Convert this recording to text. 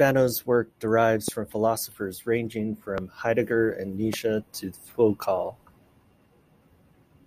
Spanos' work derives from philosophers ranging from Heidegger and Nietzsche to Foucault.